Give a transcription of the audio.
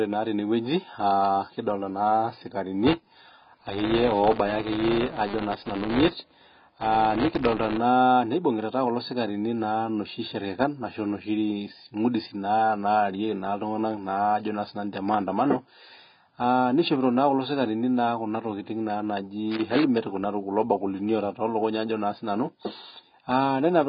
naa tenewueji kidolita naa esikarini akeyie obaya akeyie emiet nibungita enoshi sharkakan ashu enoshi ngusidin naa narie naa iltung'ana te mandamano nishopito Kuna tokitin naaji helmet kulo bakulini otaa too lukuny Ajo sinanu nenapita